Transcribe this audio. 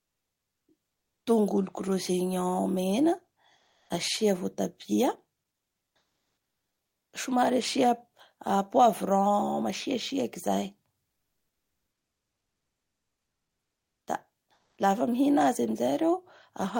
tongolo mena, asia tsako o!